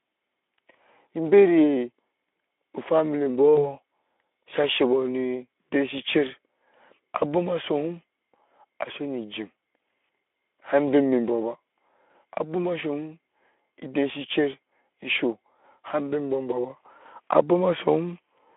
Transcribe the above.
Eberi u family bɔɔ sa sai bou ni deh shi cher abom asohom asonɛ jup hɛ bemimɛ bou ba aber asohom nidɛshi cher iso han bemimɛ bou ba abeu asohom